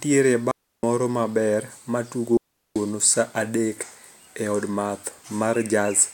Nitiere band moro maber matugo kawuno saa adek e od math mar jaz,